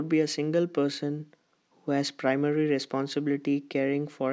be A single person who has primary responsibility caring for